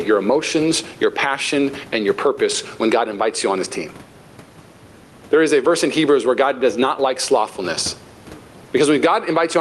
your emotions, your passion, and your purpose when God invites you on his team. There is a verse in Hebrews where God does not like slothfulness. Because when God invites you